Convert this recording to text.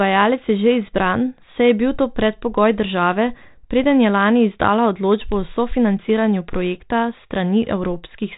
Izvajalec je že izbran, saj je bil to predpogoj države, preden je lani izdala odločbo o sofinanciranju projekta s strani evropskih